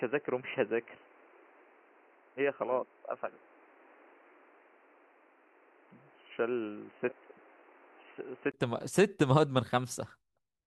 اذاكر ومش هذاكر هي خلاص قفل شال ست س- ست م... ست مواد من خمسة